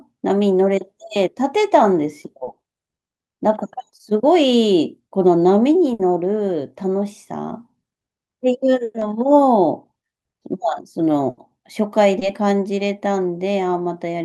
波に乗れて立てたんですよ。なんか、すごい、この波に乗る楽しさっていうのを、まあ、その、初回で感じれたんで、ああ、またや